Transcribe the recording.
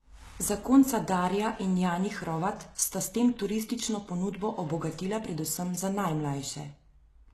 Zakonca Darja in Jani Hrovat sta s tem turistično ponudbo obogatila predvsem za najmljaše.